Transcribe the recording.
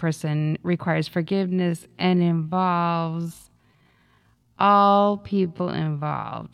person requires forgiveness and involves all people involved.